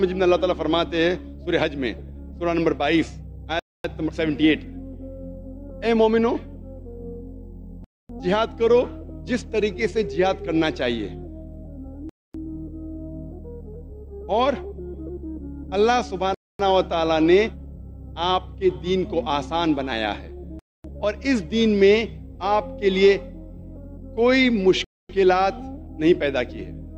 मजीद में अल्लाह ताला फरमाते हैं सूर्य हज में सूर्य नंबर बाईस आयत नंबर सेवेंटी एट ए मोमिनो जिहाद करो जिस तरीके से जिहाद करना चाहिए और अल्लाह सुबहाना ताला ने आपके दीन को आसान बनाया है और इस दीन में आपके लिए कोई मुश्किलात नहीं पैदा की है